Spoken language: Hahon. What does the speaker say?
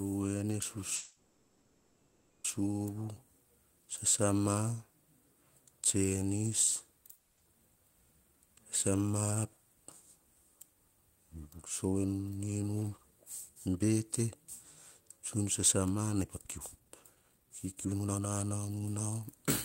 ruene susuma nai pa kiu. Kikai nu nao, wa nao nu nao,